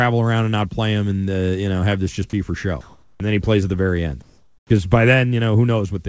travel around and not play him and, uh, you know, have this just be for show. And then he plays at the very end. Because by then, you know, who knows what